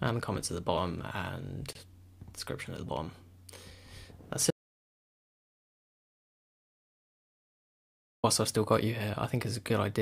and comments at the bottom and description at the bottom. That's whilst I've still got you here, I think it's a good idea